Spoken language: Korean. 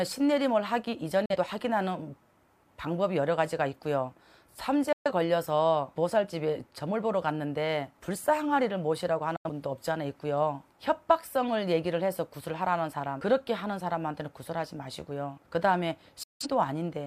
신내림을 하기 이전에도 확인하는 방법이 여러 가지가 있고요. 삼재가 걸려서 보살집에 뭐 점을 보러 갔는데 불쌍하리를 모시라고 하는 분도 없지 않아 있고요. 협박성을 얘기를 해서 구슬하라는 사람 그렇게 하는 사람한테는 구슬하지 마시고요. 그 다음에 신도 아닌데